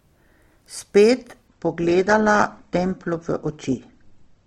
Spet pogledala Templu v oči.